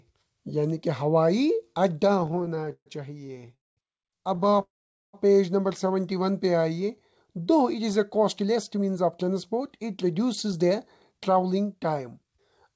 यानी कि हवाई अड्डा होना चाहिए अब आप पेज नंबर सेवेंटी वन पे आइए दो it is a costlest means of transport it reduce the travelling time